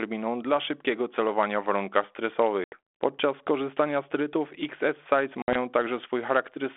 szczelbiną dla szybkiego celowania w warunkach stresowych. Podczas korzystania z trytów XS Sights mają także swój charakterystyczny